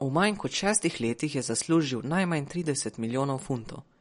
V manj kot šestih letih je zaslužil najmanj trideset milijonov funtov.